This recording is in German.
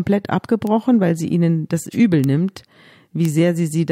komplett abgebrochen, weil sie ihnen das übel nimmt, wie sehr sie sie